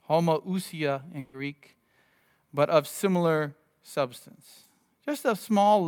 homoousia in Greek, but of similar substance. Just a small